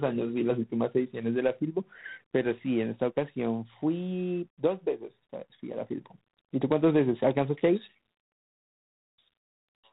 años y las últimas ediciones de la Filbo, pero sí, en esta ocasión fui dos veces, esta vez fui a la Filbo. ¿Y tú cuántas veces? ¿Alcanzaste ahí?